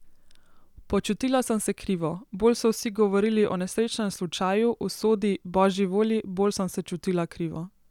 Počutila sem se krivo, bolj so vsi govorili o nesrečnem slučaju, usodi, božji volji, bolj sem se čutila krivo.